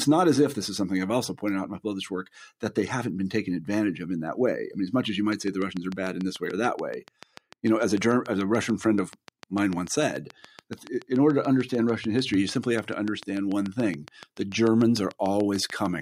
it's not as if this is something I've also pointed out in my published work that they haven't been taken advantage of in that way. I mean, as much as you might say the Russians are bad in this way or that way, you know, as a, germ, as a Russian friend of mine once said, that in order to understand Russian history, you simply have to understand one thing the Germans are always coming.